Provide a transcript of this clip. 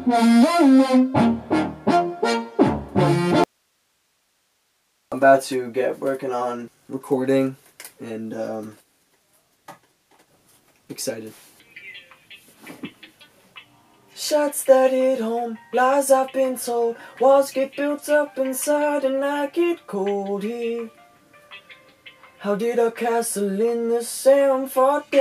I'm about to get working on recording and um, excited. Shots that hit home, lies I've been told, walls get built up inside and I get cold here. How did our castle in the sand fall